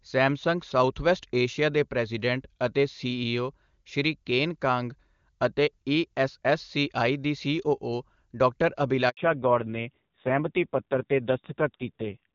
Samsung southwest Asia ਦੇ president ਅਤੇ CEO Shri Ken Kang ਅਤੇ ਈਐੱਸਐੱਸਸੀਆਈ ਦੀ ਸੀਓਓ ਡਾ. ਅਭਿਲਾਸ਼ਾ ਗੌਡ ਨੇ ਸਹਿਮਤੀ ਪੱਤਰ ਤੇ ਦਸਤਖ਼ਤ ਕੀਤੇ।